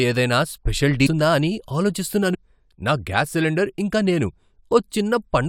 ఏదైనా స్పెషల్ వస్తుందా అని ఆలోచిస్తున్నాను. నా గ్యాస్ సిలిండర్, ఇంకా నేను ఓ చిన్న పండగ